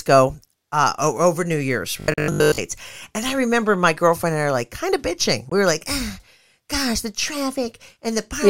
Francisco uh, over New Year's, right around those dates. And I remember my girlfriend and I were like kind of bitching. We were like. Ah, gosh, the traffic and the parking